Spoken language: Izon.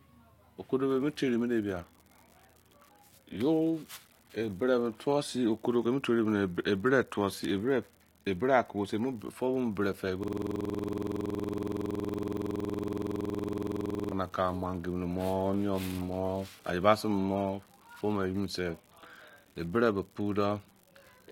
okodo beh okodo beh emu teri mene bia yo bere mene tua sin bo ebere tua esin e bere akubo sin emene fou bo mu bere fei bo akpanaka maggi eyi minimo onion mimi wo ayibasi mini mo tua me eyi minise e bere be pu doh